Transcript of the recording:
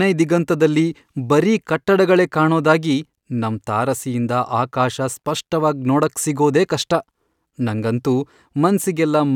ದಿಗಂತದಲ್ಲಿ ಬರೀ ಕಟ್ಟಡಗಳೇ ಕಾಣೋದಾಗಿ ನಮ್ ತಾರಸಿಯಿಂದ ಆಕಾಶ ಸ್ಪಷ್ಟವಾಗ್ ನೋಡಕ್ಸಿಗೋದೇ ಕಷ್ಟ.. ನಂಗಂತೂ ಮನ್ಸಿಗೆಲ್ಲ